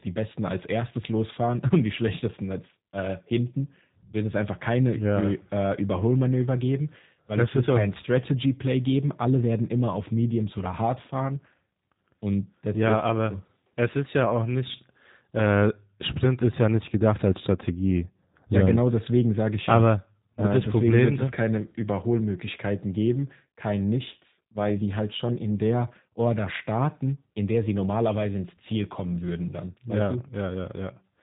die Besten als erstes losfahren und die Schlechtesten als äh, hinten, wird es einfach keine ja. äh, Überholmanöver geben, weil das es wird kein Strategy-Play geben. Alle werden immer auf Mediums oder Hard fahren. Und ja, aber so. es ist ja auch nicht, äh, Sprint ist ja nicht gedacht als Strategie. Ja, sein. genau deswegen sage ich ja. Aber äh, das Problem wird es keine Überholmöglichkeiten geben, kein Nichts, weil die halt schon in der Order starten, in der sie normalerweise ins Ziel kommen würden dann. Weißt ja, du? ja, ja, ja.